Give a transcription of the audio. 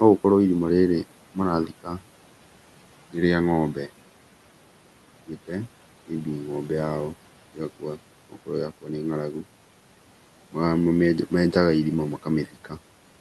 gũkorwo irima rĩrĩ marathika nĩ rĩa ng'ombe ĩkuĩte, maybe ng'ombe yao ĩgakua okorwo yakua nĩ ng'aragu, menjaga irima makamĩthika.